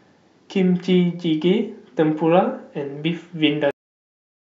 Kimchi Jjigae Tempura and Beef Vindaloo